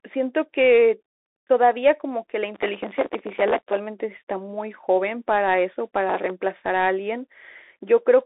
siento que todavía como que la inteligencia artificial actualmente está muy joven para eso, para reemplazar a alguien. Yo creo